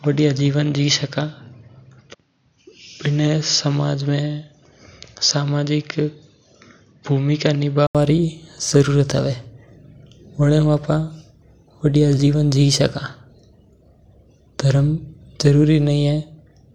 जीवन जी